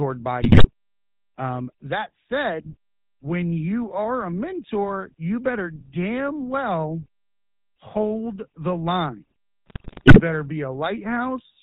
by you. Um, that said, when you are a mentor, you better damn well hold the line. You better be a lighthouse.